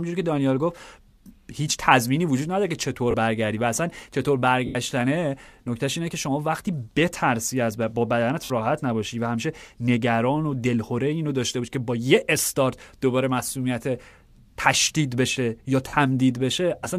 همونجوری که دانیال گفت هیچ تضمینی وجود نداره که چطور برگردی و اصلا چطور برگشتنه نکتهش اینه که شما وقتی بترسی از با بدنت راحت نباشی و همیشه نگران و دلخوره اینو داشته باشی که با یه استارت دوباره مسئولیت تشدید بشه یا تمدید بشه اصلا